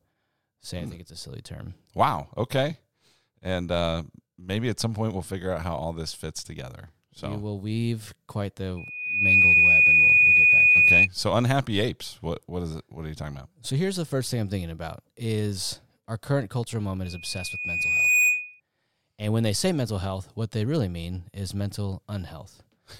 say I hmm. think it's a silly term. Wow. Okay. And uh, maybe at some point we'll figure out how all this fits together. So we will weave quite the mangled web, and we'll we'll get back. Here. Okay. So unhappy apes. What what is it? What are you talking about? So here's the first thing I'm thinking about is our current cultural moment is obsessed with mental health. And when they say mental health, what they really mean is mental unhealth.